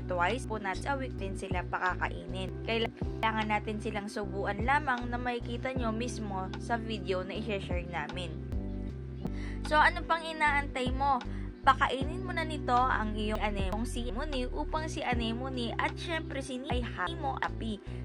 twice a week po natin sila pakakainin. Kailangan natin silang subuan lamang na makikita nyo mismo sa video na i-share namin. So, ano pang inaantay mo? Pakainin mo na nito ang iyong si Anemone upang si Anemone at syempre si Nemo ay happy